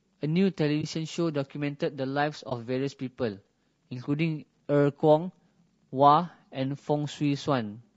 a new television show documented the lives of various people including Er Kwong Wah and Fong Swee Suan